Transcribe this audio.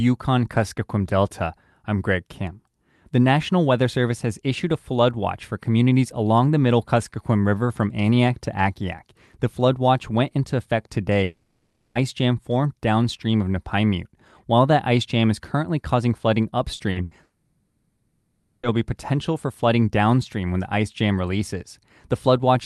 Yukon Kuskokwim Delta. I'm Greg Kim. The National Weather Service has issued a flood watch for communities along the middle Kuskokwim River from Aniak to Akiak. The flood watch went into effect today ice jam formed downstream of Napaimute. While that ice jam is currently causing flooding upstream, will be potential for flooding downstream when the ice jam releases. The flood watch